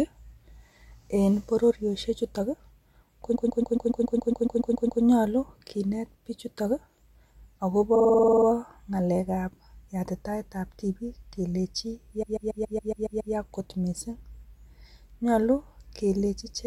en bororoshek chutok konyolu kinet bijutok akopo ngalek ab yatitaet ab tibik kelenji yaa kot missing nyolu kelenji